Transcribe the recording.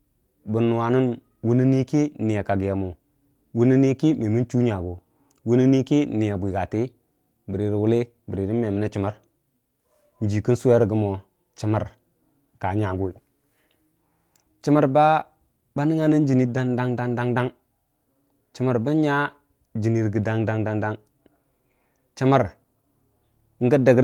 bə nuwanən wunənikə n'niya kagə a mu wunəkə memən chuu nyagu wunnə kə n'nəya buugatəya mu bərəkə mən memənə chəmər, jm kən swerəgə mo chəmər ka nyaguw chəmər ba nəngagər jənni dang dang chəmər bən nya jənni bən nya jənni rəgə dang dang chəmər gə dəgə